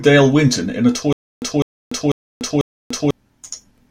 Dale Winton in a toilet